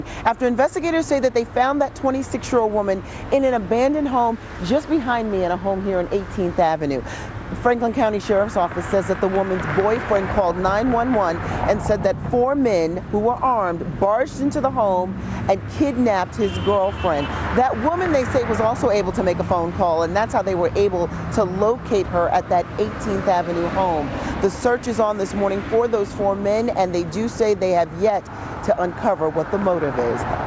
after investigators say that they found that 26 year old woman in an abandoned home just behind me in a home here on 18th Avenue. Franklin County Sheriff's Office says that the woman's boyfriend called 911 and said that four men who were armed barged into the home and kidnapped his girlfriend. That woman, they say, was also able to make a phone call, and that's how they were able to locate her at that 18th Avenue home. The search is on this morning for those four men, and they do say they have yet to uncover what the motive is.